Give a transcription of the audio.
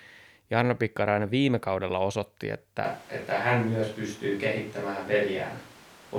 Jarno Pikkarainen viime kaudella osoitti, että, että hän myös pystyy kehittämään peliään